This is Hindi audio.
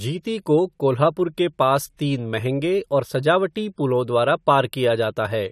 जीती को कोल्हापुर के पास तीन महंगे और सजावटी पुलों द्वारा पार किया जाता है।